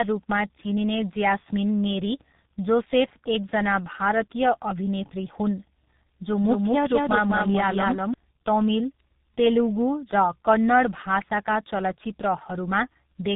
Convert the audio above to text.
रूपमा चिनिने ज्यास्मिन मेरी जोसेफ एकजना भारतीय अभिनेत्री हुन् जो मुख्य रूपमा मलयालम, तमिल, तेलुगु र कन्नड भाषाका चलचित्रहरूमा